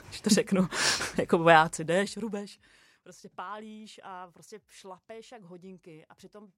když to řeknu, jako vojáci, jdeš, rubeš, prostě pálíš a prostě šlapeš jak hodinky a přitom